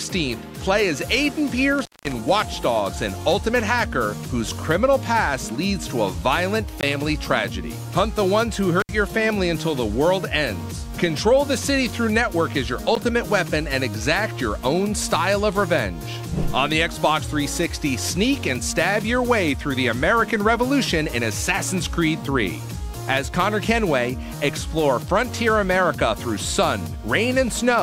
16th, play as Aiden Pearce in Watch Dogs, an ultimate hacker whose criminal past leads to a violent family tragedy. Hunt the ones who hurt your family until the world ends. Control the city through network is your ultimate weapon and exact your own style of revenge. On the Xbox 360, sneak and stab your way through the American Revolution in Assassin's Creed 3. As Connor Kenway, explore frontier America through sun, rain, and snow